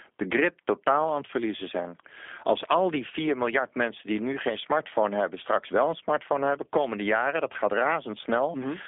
de grip totaal aan het verliezen zijn. Als al die 4 miljard mensen die nu geen smartphone hebben, straks wel een smartphone hebben, komende jaren, dat gaat razendsnel, mm